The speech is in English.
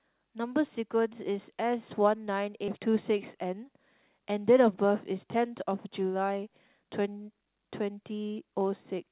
number sequence is S one nine eight two six N and date of birth is tenth of July twenty O six